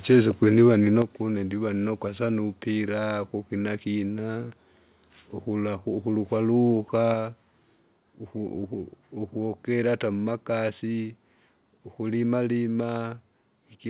Isiso kwenivani nukwa une ndiva ndinokwa sana upira, kukinakina, ukulaku ukulukwaluka, uku- uku- ukukila ata mmakasi, ukulimalima. Ikyene